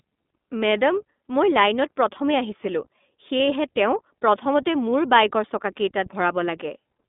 Madam, মই লাইনত প্ৰথমে আহিছিলোঁ, সেয়েহে তেওঁ প্ৰথমতে মোৰ বাইকৰ চকাকেইটাত ভৰাব লাগে।